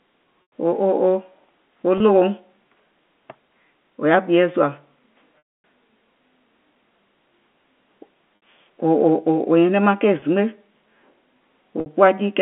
O o o, wo ɗòwouŋ wò yaà ɓieɛ̀ sùà, ò ò ò wò nyɛnɛŋ maŋ keì zimgbe, wò kuwa jiikɛ̀ɛ,